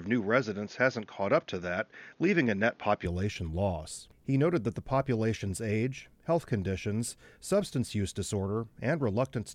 of new residents hasn't caught up to that, leaving a net population loss. He noted that the population's age, health conditions, substance use disorder, and reluctance